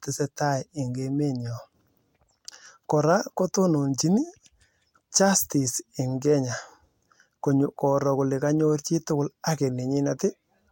koraa kotononjin (justice) ing kenya koro kole kanyor chitukul haki nenywa